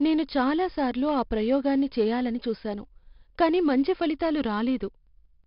నేను చాలాసార్లు ఆ ప్రయోగాన్నిచేయాలని చూసాను, కానీ మంచి ఫలితాలు రాలేదు.